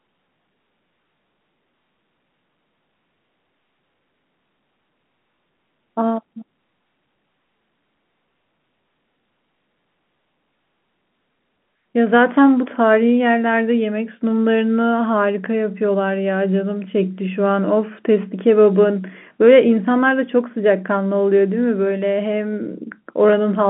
Aa, ya zaten bu tarihi yerlerde yemek sunumlarını harika yapıyorlar ya. Canım çekti şu an. Of testi kebabın. Böyle insanlar da çok sıcakkanlı oluyor değil mi? Böyle hem oranın